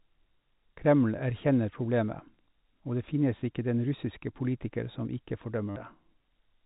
Kreml erkjenner problemet , og det finnes ikke den russiske politiker som ikke fordømmer det.